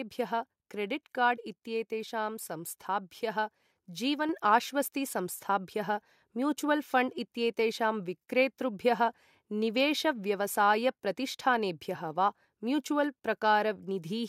credit card इत्येतेषां संस्थाभ्यः, जीवन आश्वस्ति संस्थाभ्यः, म्यूचुवल् ऴण्ड् इत्येतेषां विक्रेतृभ्यः, निवेश व्यवसायप्रतिष्ठानेभ्यः वा म्यूचुवल् प्रकार निधीः